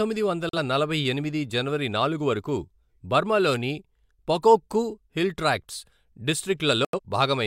పంతొమ్మిది వందల నలభై ఎనిమిది జనవరి నాలుగు వరకు బర్మాలోని పకోక్కు హిల్ ట్రాక్ట్స్ డిస్ట్రిక్ట్లలో భాగమైంది.